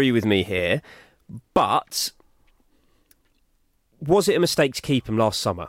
with me here, but was it a mistake to keep him last summer?